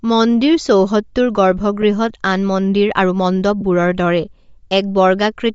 মন্দিৰ চৌহদটোৰ গৰ্ভগৃহত আন মন্দিৰ আৰু মণ্ডপবোৰৰ দৰে এক বৰ্গাকৃতিৰ